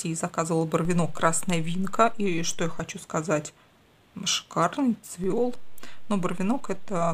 заказывала боровинок Красная Винка. И что я хочу сказать? Шикарный, цвел. Но боровинок это